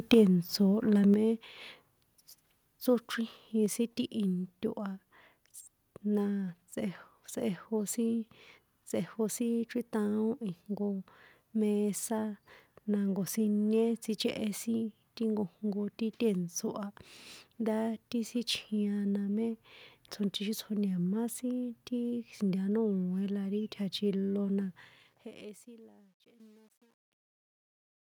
tèntso̱ la mé, ts, tsochríjin sin ti into a, tss, na tsꞌej tsꞌejo sin, tsꞌejo sin chríṭaón ijnko mesá na nko̱siñé tsíchéhe sin ti nkojnko ti tèntso̱ a, ndá ti sin chjin a na mé tsoch tsjo̱ni̱má sin ti si̱ntanòe la ri tja̱chilo na jehe sin la chꞌéna sin ijnko